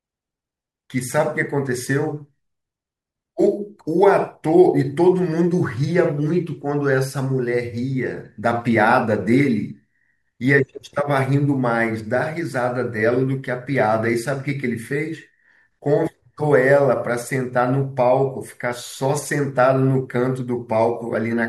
que sabe o que aconteceu? O, o ator e todo mundo ria muito quando essa mulher ria da piada dele, e a gente estava rindo mais da risada dela do que a piada. E sabe o que que ele fez? Convidou ela para sentar no palco, ficar só sentado no canto do palco, ali na